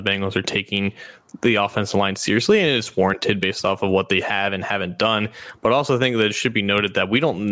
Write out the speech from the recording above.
Bengals are taking the offensive line seriously, and it's warranted based off of what they have and haven't done. But also think that it should be noted that we don't